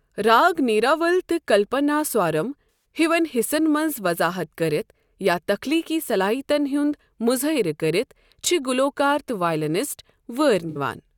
راگ، نیراول تہٕ کلپناسوارم ہِوٮ۪ن حصن منٛز وضاحت کٔرِتھ یا تَخلیٖقی صلاحیتن ہُنٛد مُظٲہِرٕ کٔرتھ چھِ گلوکار تہٕ وائلنسٹ وٲرۍ نِوان۔